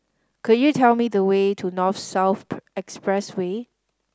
could you tell me the way to North South Expressway